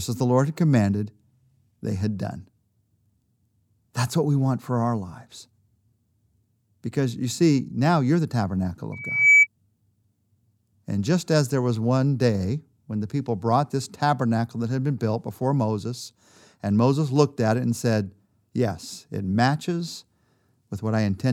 as the Lord had commanded, they had done. That's what we want for our lives. Because you see, now you're the tabernacle of God. And just as there was one day when the people brought this tabernacle that had been built before Moses, and Moses looked at it and said, Yes, it matches with what I intended